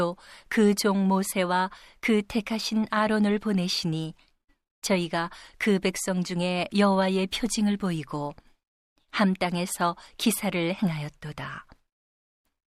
또 그 종 모세와 그 택하신 아론을 보내시니 저희가 그 백성 중에 여호와의 표징을 보이고 함 땅에서 기사를 행하였도다.